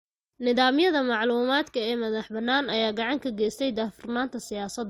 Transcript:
Nidaamyada macluumaadka ee madax-bannaan ayaa gacan ka geysta daahfurnaanta siyaasadda.